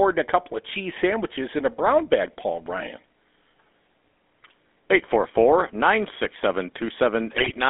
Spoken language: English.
more than a couple of cheese sandwiches in a brown bag, Paul Ryan. 844 967 2789.